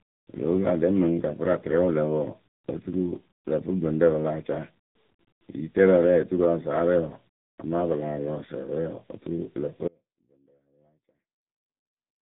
wɨ lóo ru aɖɛ mɨ ŋ kafɨra tɨrɛ wɨ lǝ pǝ wǝǝ oturu pɨ lǝ fɨ bɨŋrǝ pɨ lah ca. Yitǝrǝ rɛ oturu azaa rɛ wǝǝ amaa pɨ lah lɔ ǝsǝǝpǝ rɛ wǝǝ oturu pɨ lǝ fɨ